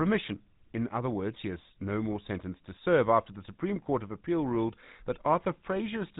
remission. In other words, he has no more sentence to serve after the Supreme Court of Appeal ruled that Arthur Fraser's